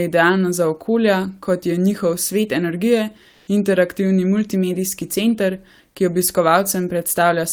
idealna za okolja, kot je njihov Svet energije, interaktivni multimedijski center, ki obiskovalcem predstavlja